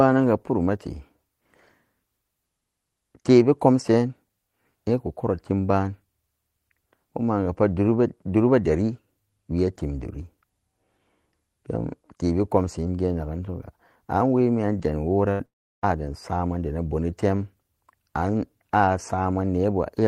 ga purummate tebe kumshen ne ko kuro tim ban muma ga pat duri be deri webetem duri weyan tebe komshin genagen su ga we mi an den wora a den saman denan buno tem aaman ne